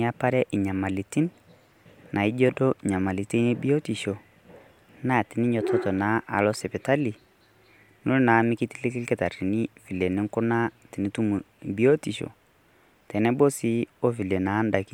tiniapare inyamalitin naijo doo nyamalitin e biotisho naa tininyototo na aloo sipitali niloo na mikitiliki lkitaarini file nikunaa tinitum biotisho teneboo sii o file naa ndaaki